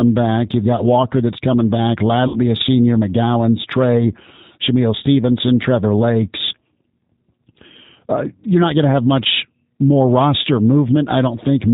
back. You've got Walker that's coming back. Lat be a senior. McGowens, Trey, Shamiel Stevenson, Trevor Lakes. Uh, you're not going to have much more roster movement, I don't think.